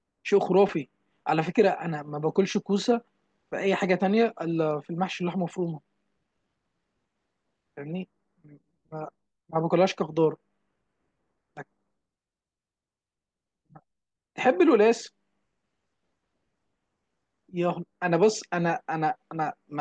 شيء خرافي على فكره انا ما باكلش كوسه في اي حاجه تانية الا في المحشي اللحمه مفرومه فاهمني ما, ما باكلهاش كخضار تحب الولاس يا انا بص انا انا انا